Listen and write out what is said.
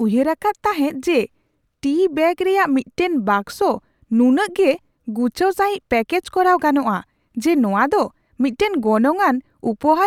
ᱩᱭᱦᱟᱹᱨ ᱟᱠᱟᱫᱟ ᱛᱟᱦᱮᱸᱜ ᱡᱮ ᱴᱤ ᱵᱮᱹᱜ ᱨᱮᱭᱟᱜ ᱢᱤᱫᱴᱟᱝ ᱵᱟᱠᱥᱚ ᱱᱩᱱᱟᱹᱜ ᱜᱮ ᱜᱩᱪᱷᱟᱹᱣ ᱥᱟᱹᱦᱤᱡ ᱯᱮᱠᱮᱡ ᱠᱚᱨᱟᱣ ᱜᱟᱱᱚᱜᱼᱟ ᱡᱮ ᱱᱚᱶᱟ ᱫᱚ ᱢᱤᱫᱴᱟᱝ ᱜᱚᱱᱚᱝᱼᱟᱱ ᱩᱯᱚᱦᱟᱨ